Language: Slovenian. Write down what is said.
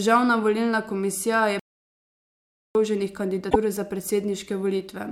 Državna volilna komisija je vloženih kandidatur za predsedniške volitve.